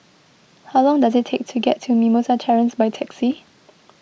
how long does it take to get to Mimosa Terrace by taxi